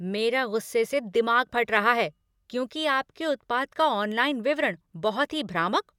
मेरा गुस्से से दिमाग फट रहा है क्योंकि आपके उत्पाद का ऑनलाइन विवरण बहुत ही भ्रामक